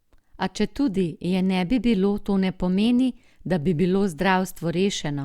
A četudi je ne bi bilo, to ne pomeni, da bi bilo zdravstvo rešeno!